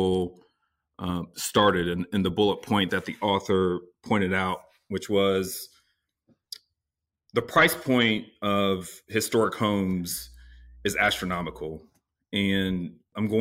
uh, started and, and the bullet point that the author pointed out which was the price point of historic homes is astronomical. And I'm going